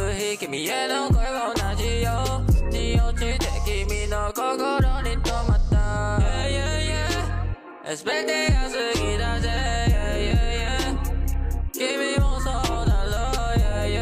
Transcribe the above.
君への声は同じように落ちて君の心に止まった yeah, yeah, yeah 全てが過ぎだぜ yeah, yeah, yeah 君もそうだろう yeah,